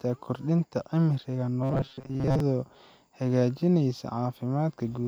kordhinta cimriga nolosha iyadoo hagaajinaysa caafimaadka